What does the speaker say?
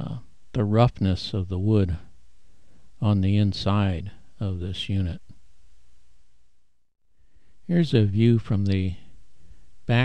uh the roughness of the wood on the inside of this unit. Here's a view from the